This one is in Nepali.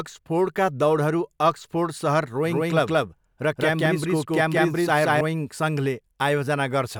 अक्सफोर्डका दौडहरू अक्सफोर्ड सहर रोइङ क्लब र क्याम्ब्रिजको क्याम्ब्रिजसायर रोइङ सङ्घले आयोजना गर्छ।